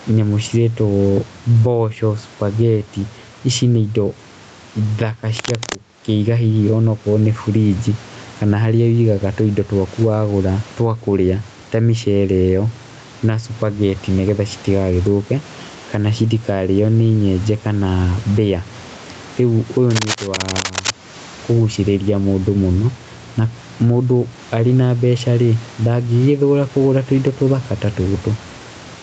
nyamũ ciretwo mboco sphagetti. Ici nĩ indo thaka cia gũkĩiga hihi onakorwo nĩ fridge kana harĩa ũigaga tũindo twaku wagũra ntwa kũrĩa ta mĩcere ĩyo na sphagetti nĩ getha itigagĩthũke kana citikario nĩ nyenje kana mbĩa. Rĩu ũyũ nĩ ũndũ wa kũgucĩrĩria mũndũ mũno na mũndũ arĩ nambeca rĩ ndagĩgĩthũra kũgũra tũindo tũthaka ta tũtũ.